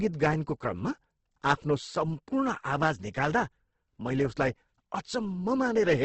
सङ्गीत गायनको क्रममा आफ्नो सम्पूर्ण आवाज निकाल्दा मैले उसलाई अचम्म मानेर